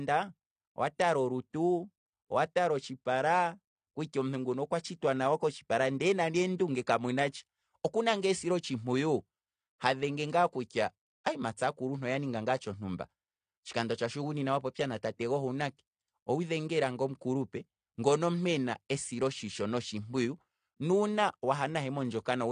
owa tala olutu, owa tala otshipala, kutya omuntu nguno okwa tshitwa nawa kotshipala ndee nani eendunge kamunatsha, okuna ngaa esilo tshimpuyu, ha dhenge ngaa ngeno kutya matsa aakuluntu oya ninga ngaa tsho ntumba, otshikando tsha shugunina wa popya na tate gohe uunake? Owu dhengela ngaa omukulupe, ngono omuntu ena esilo tshi sho notshi mpuyu nuuna waha nahe mondjokana owu